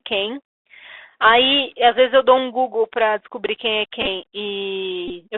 quem. Aí, às vezes eu dou um Google pra descobrir quem é quem e eu